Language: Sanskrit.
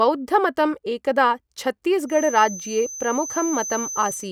बौद्धमतम् एकदा छत्तीसगढ़ राज्ये प्रमुखं मतम् आसीत्।